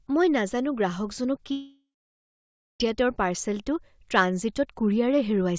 মই নাজানো গ্ৰাহকজনক কি যেতিয়া তেওঁৰ পাৰ্চেলটো ট্ৰাঞ্জিটত কুৰিয়াৰে হেৰুৱাইছিল।